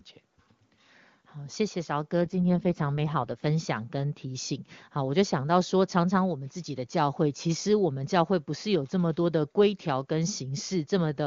前。好，谢谢韶哥今天非常美好的分享跟提醒。好，我就想到说，常常我们自己的教会，其实我们教会不是有这么多的规条跟形式这么